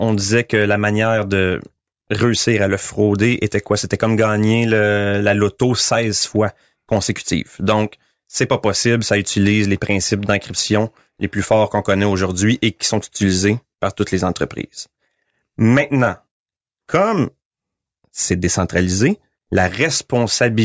on disait que la manière de réussir à le frauder était quoi? C'était comme gagner la loto 16 fois consécutive. Donc, c'est pas possible, ça utilise les principes d'encryption les plus forts qu'on connaît aujourd'hui et qui sont utilisés par toutes les entreprises. Maintenant, comme c'est décentralisé, la responsabilité